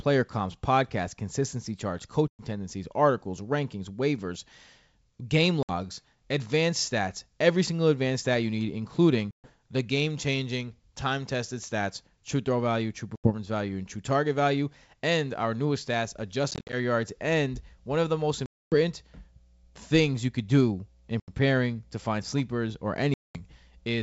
player comps, podcasts, consistency charts, coaching tendencies, articles, rankings, waivers, game logs, advanced stats, every single advanced stat you need, including the game changing, time tested stats. True throw value, true performance value, and true target value, and our newest stats, adjusted air yards, and one of the most important things you could do in preparing to find sleepers or anything is